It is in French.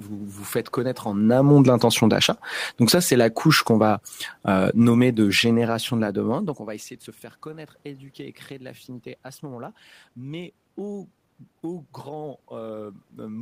vous, faites connaître en amont de l'intention d'achat. Donc ça, c'est la couche qu'on va nommer de génération de la demande. Donc on va essayer de se faire connaître, éduquer et créer de l'affinité à ce moment-là. Mais au au grand mon